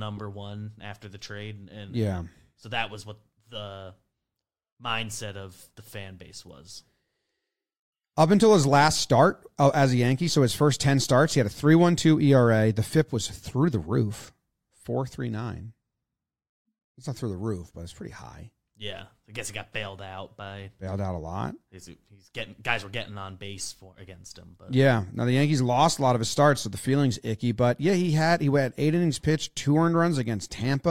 number one after the trade, and yeah. So that was what the mindset of the fan base was. Up until his last start uh, as a Yankee, so his first 10 starts, he had a 3.12 ERA. The FIP was through the roof, 4.39. It's not through the roof, but it's pretty high. Yeah, I guess he got bailed out by bailed out a lot. He's, he's getting guys were getting on base for against him, but yeah. Now the Yankees lost a lot of his starts, so the feeling's icky. But yeah, he had he went eight innings pitched, two earned runs against Tampa.